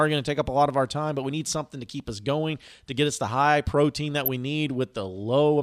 already going to take up a lot of our time, but we need something to keep us going to get us the high protein that we need with the low